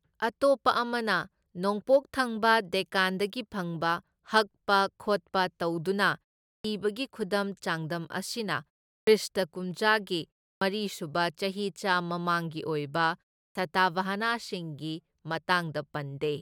ꯑꯇꯣꯞꯄ ꯑꯃꯅ, ꯅꯣꯡꯄꯣꯛ ꯊꯪꯕ ꯗꯦꯛꯀꯥꯟꯗꯒꯤ ꯐꯪꯕ ꯍꯛꯄ ꯈꯣꯠꯄ ꯇꯧꯗꯨꯅ ꯏꯕꯒꯤ ꯈꯨꯗꯝ ꯆꯥꯡꯗꯝ ꯑꯁꯤꯅ ꯈ꯭ꯔꯤꯁꯇ ꯀꯨꯝꯖꯥꯒꯤ ꯃꯔꯤ ꯁꯨꯕ ꯆꯍꯤꯆꯥ ꯃꯃꯥꯡꯒꯤ ꯑꯣꯏꯕ ꯁꯇꯚꯥꯍꯅꯥꯁꯤꯡꯒꯤ ꯃꯇꯥꯡꯗ ꯄꯟꯗꯦ꯫